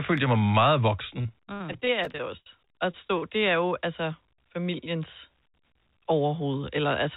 følte jeg mig meget voksen. Mm. Det er det også. At stå, det er jo altså familiens overhoved, eller altså...